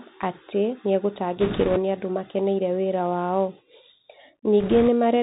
atĩ nĩegũtangĩkĩrwo nĩ andũ makeneire wĩra. Ningĩ nĩmarenda